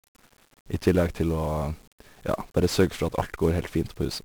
I tillegg til å, ja, bare sørge for at alt går helt fint på huset.